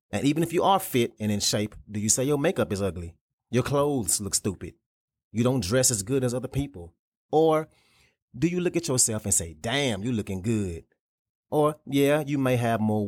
And even if you are fit and in shape, do you say your makeup is ugly? Your clothes look stupid? You don't dress as good as other people? Or do you look at yourself and say, damn, you are looking good? Or, yeah, you may have more